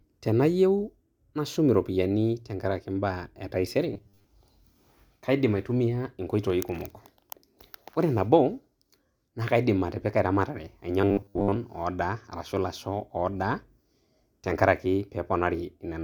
Tenayieu nashum iropiyiani toombaa etaisere. Kaidim aitumia inkoitoi kumok; ore nabo naa kaidim atipika eramatare ainyangu irkuoon oodaa arashu ilasho oodaa tenkaraki pee eponari nina